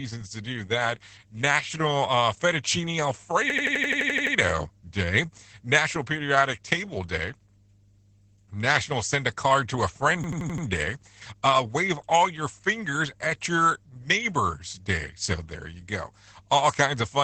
reasons to do that. National uh, Fettuccine Alfredo Day, National Periodic Table Day. National Send a Card to a Friend Day, uh, Wave All Your Fingers at Your Neighbors Day. So there you go. All kinds of fun